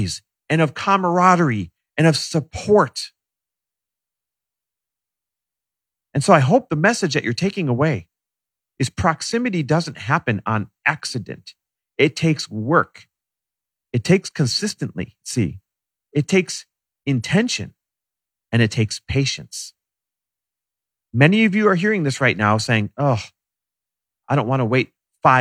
and of camaraderie and of support. And so I hope the message that you're taking away is proximity doesn't happen on accident. It takes work. It takes consistently, see. It takes intention and it takes patience. Many of you are hearing this right now saying, oh, I don't want to wait five